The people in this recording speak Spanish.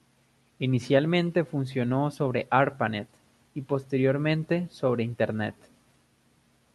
Inicialmente funcionó sobre Arpanet y posteriormente sobre internet.